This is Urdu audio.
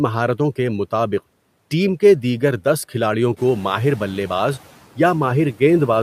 مہارتوں کے مطابق ٹیم کے دیگر دس کھلاڑیوں کو ماہر بلے باز یا ماہر گیند بازوں